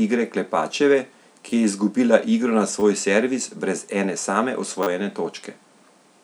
igre Klepačeve, ki je izgubila igro na svoj servis brez ene same osvojene točke.